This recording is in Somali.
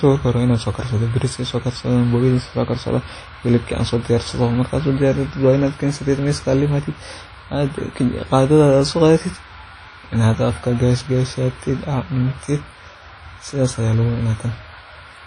u hore wa in a bariska karsadho maraqa karsatid sas ayan u cuñta tan anigana wan jeclahay